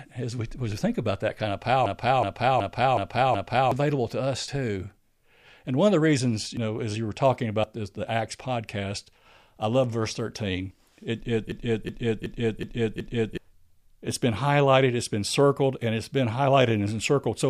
as we, as we think about that kind of power available to us too. And one of the reasons, you know, as you were talking about this, the Acts podcast, I love verse 13. It, it it's been highlighted, it's been circled, and it's been highlighted and encircled so